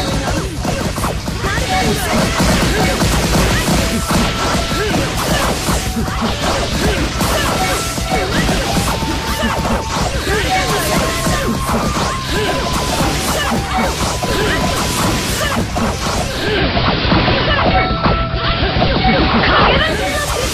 誰